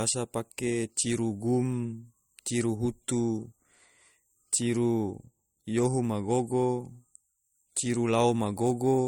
biasa pake ciru gum, ciru hutu, ciru yohu ma gogo, ciru lao ma gogo